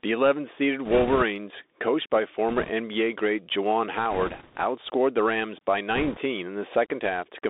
The 11 seeded Wolverines, coached by former NBA great Juwan Howard, outscored the Rams by 19 in the second half to